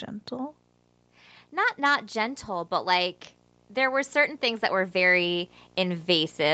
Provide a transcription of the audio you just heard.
gentle not not gentle but like there were certain things that were very invasive like